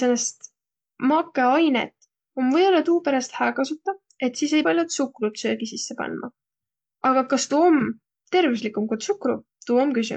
makõainõt om või-ollaq tuuperäst hää kasutaq, et sis pall'o tsukrut söögi sisse pandma. Aga kas tuu om tervüsligumb ku tsukru, tuu om